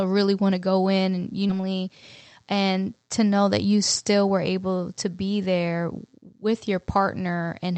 really want to go in and you family, and to know that you still were able to be there with your partner and